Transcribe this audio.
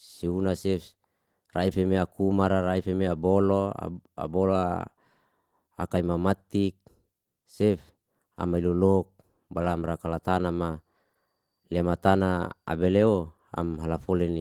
se una sef raife me aku mara raife abolo, abola ika mamatik sef ama ilolok balam ra ka ma tanama, lematana abeleo am halafole